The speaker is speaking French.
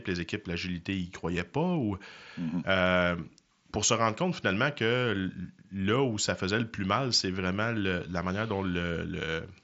les équipes, l'agilité, ils croyaient pas, ou mm-hmm. euh, pour se rendre compte finalement que là où ça faisait le plus mal, c'est vraiment la manière dont le,